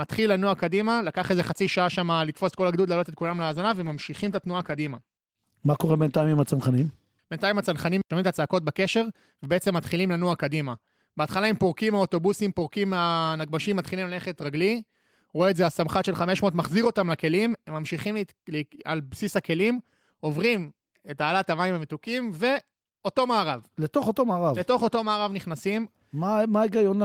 מתחיל לנוע קדימה, לקח איזה חצי שעה שם לתפוס את כל הגדוד, להעלות את כולם להאזנה, וממשיכים את התנועה קדימה. מה קורה בינתיים עם הצנחנים? בינתיים הצנחנים שומעים את הצעקות בקשר, ובעצם מתחילים לנוע קדימה. בהתחלה הם פורקים האוטובוסים, פורקים הנגבשים, מתחילים ללכת רגלי, רואה את זה הסמח"ט של 500, מחזיר אותם לכלים, הם ממשיכים להת... לה... על בסיס הכלים, עוברים את תעלת המים המתוקים, ואותו מערב. לתוך אותו מערב. לתוך אותו מערב נכנסים, מה ההיגיון